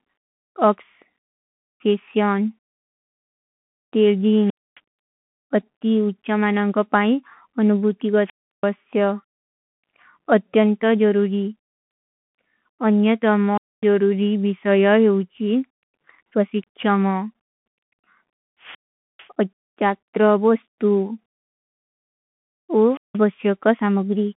ଓକ୍ଷ କେଶ୍ଯାନ। ତେଲଦିଂଗ ଉତ୍ତି ଉଚ୍ଛମାନାଂ କୋ ପାଈ ଅନୁଭୁତିକାତା ଆଵସ୍ଯା। ଅତ୍ଯାଂତା ଜରୁଦୀ। ଅନ୍ଯତମା ଜରୁଦୀ ବିସଯା ହେଵୁଚୀ ତ୍ଵସିକ୍ଷମା। ଅଚ୍ଛତ୍ରଭୂସ୍ତୁ। ଉଆଵସ୍ଯାକା ସମଗ୍ରୀ।